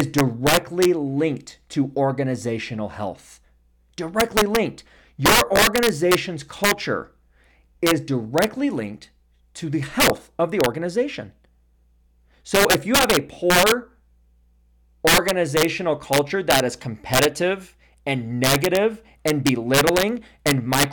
directly linked to organizational health. Directly linked. Your organization's culture is directly linked to the health of the organization. So if you have a poor organizational culture that is competitive and negative and belittling and